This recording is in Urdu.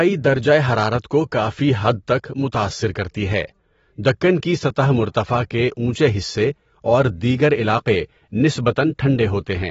درجہ حرارت کو کافی حد تک متاثر کرتی ہے، دکن کی سطح مرتفع کے اونچے حصے اور دیگر علاقے نسبتاً ٹھنڈے ہوتے ہیں۔